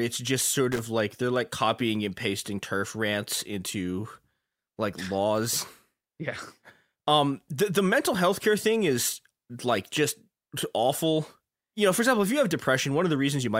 it's just sort of like they're like copying and pasting TERF rants into like laws. yeah. Um the the mental health care thing is like just awful. You know, for example, if you have depression, one of the reasons you might